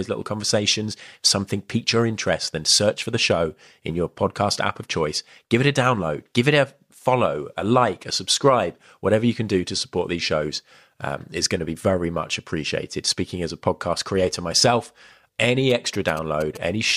little conversations, something piqued your interest, then search for the show in your podcast app of choice. Give it a download, give it a follow, a like, a subscribe, whatever you can do to support these shows um, is going to be very much appreciated. Speaking as a podcast creator myself, any extra download, any